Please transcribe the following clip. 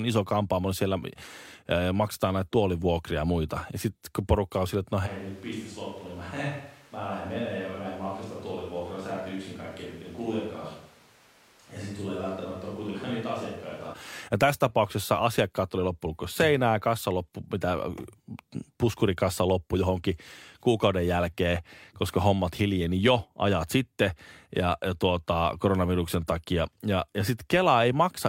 iso kampaamo, niin siellä ää, äh, maksetaan näitä tuolivuokria ja muita. Ja sitten kun porukka on sillä, että no hei nyt bisnes loppu, niin mä, mä lähden menee ja mä en maksa sitä tuolivuokraa, sä et yksin kaikkien niiden kulujen kanssa ja sitten tulee välttämättä ole kuitenkaan niitä asiakkaita. Ja tässä tapauksessa asiakkaat oli loppuun kuin seinää, kassa loppu, mitä puskurikassa loppu johonkin kuukauden jälkeen, koska hommat hiljeni jo ajat sitten ja, ja tuota, koronaviruksen takia. Ja, ja sitten Kela ei maksa